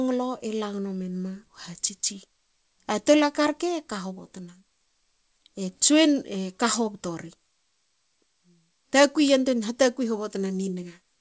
e la gnom mena hatsitsi. A tol a ka rke e ka hobot na. E join e ka hobto ri. tukui e yantuein hatakui hobotna ni nge.